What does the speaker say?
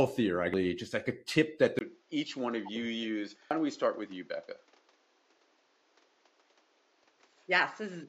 healthier, I mentally. Just like a tip that the, each one of you use. don't we start with you, Becca? Yes, this is